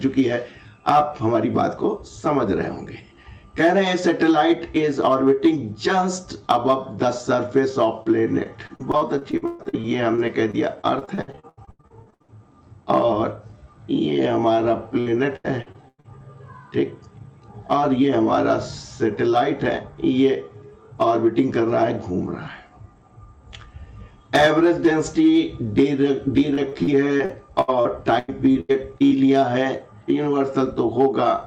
चुकी है आप हमारी बात को समझ रहे होंगे कह रहे हैं satellite is orbiting just above the surface of planet बहुत अच्छी बात है ये हमने कह दिया अर्थ है और ये हमारा प्लेनेट है ठीक और ये हमारा सैटेलाइट है ये ऑर्बिटिंग कर रहा है घूम रहा है एवरेज डेंसिटी डी डी रखी है और टाइम पीरियड टी लिया है यूनिवर्सल तो होगा